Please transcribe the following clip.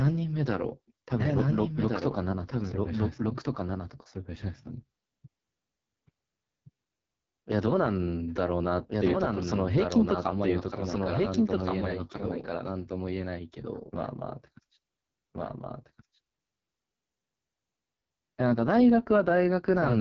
え、何人目だろう多分ろろ6とか7とかそれぐらいじゃないですかね。いや、どうなんだろうなっていうところ、その平均とかあんまりわからないから何とも言えないけど、まあまあって感じ。いやなん